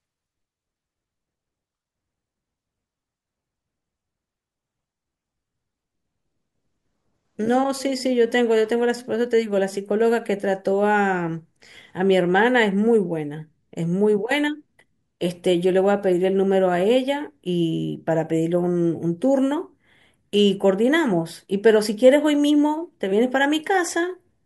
No, sí, sí, yo tengo, yo tengo la, por eso te digo, la psicóloga que trató a, a mi hermana es muy buena, es muy buena. Este, yo le voy a pedir el número a ella y para pedirle un, un turno y coordinamos. Y pero si quieres hoy mismo, te vienes para mi casa,